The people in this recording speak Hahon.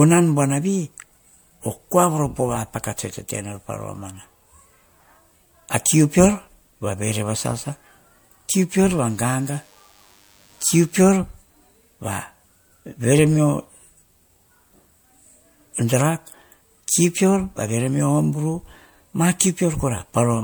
konan buanari okua voro pevapekatsue tenor paromana. Akiu peor pavere vasasa, kiu peor pa ganga, akiu peor va veremeo dag, a kiu pior vavere meo hom bru ma kiu peor kora pa